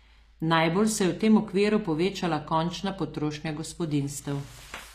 Najbolj se je v tem okviru povečala končna potrošnja gospodinjstev.